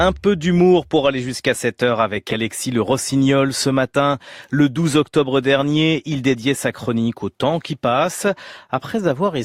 Un peu d'humour pour aller jusqu'à 7 heures avec Alexis le Rossignol ce matin. Le 12 octobre dernier, il dédiait sa chronique au temps qui passe après avoir